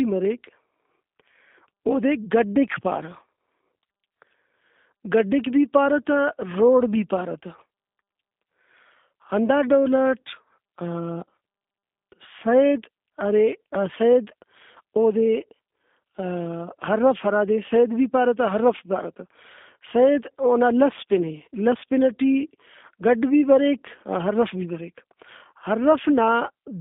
مریک اودے گڈک پارہ گڈک بھی پارہ تہ روڑ بھی پارہ تہ ہندا ڈولٹ سید ارے سید اودے ہرف ہرادے سید بھی پارہ تہ ہرف پارہ تہ سید اونا لس پنے لس پن ٹی گڈ بھی بریک ہرف بھی بریک